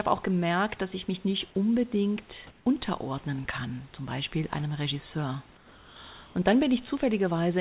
habe auch gemerkt, dass ich mich nicht unbedingt unterordnen kann, zum Beispiel einem Regisseur. Und dann bin ich zufälligerweise